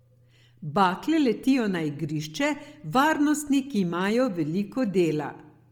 Bakle letijo na igrišče, varnostniki imajo veliko dela.